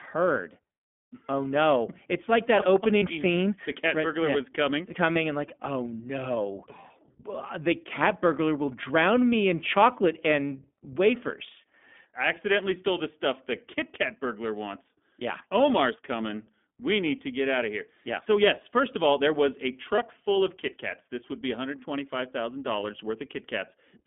heard oh no. It's like that oh, opening scene. The cat right, burglar yeah, was coming. Coming and like, oh no. Oh. Uh, the cat burglar will drown me in chocolate and wafers. I accidentally stole the stuff the Kit Kat burglar wants. Yeah. Omar's coming. We need to get out of here. Yeah. So yes, first of all, there was a truck full of Kit Kats. This would be $125,000 worth of Kit Kats